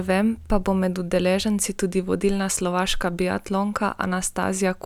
vem, pa bo med udeleženci tudi vodilna slovaška biatlonka Anastazija